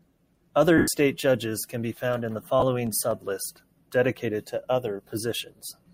Other state judges can be found in the following sub-list dedicated to Other positions.